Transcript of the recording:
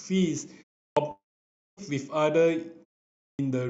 fees competitive with other in the